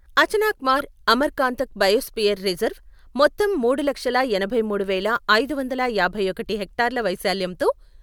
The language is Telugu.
అచనాక్మార్ అమర్కాంతక్ బయోస్పియర్ రిజర్వ్ మొత్తం మూడు లక్షల ఎనభైమూడు వేల ఐదు వందల యాభై ఒకటి హెక్టార్ల వైశాల్యంతో